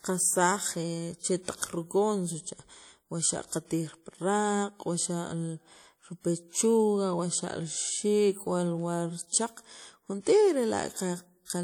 kalsaj cha taq rigonso cha wa xa' qatij pi raaq' wa ripechuga wa wa xa' rixiik' warchaq juntir ela'